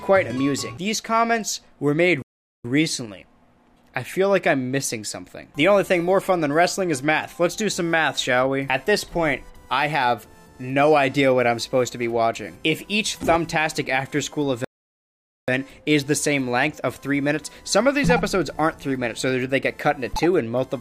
quite amusing. These comments were made recently. I feel like I'm missing something. The only thing more fun than wrestling is math. Let's do some math, shall we? At this point, I have no idea what I'm supposed to be watching. If each Thumbtastic after school event is the same length of three minutes, some of these episodes aren't three minutes, so they get cut into two in multiple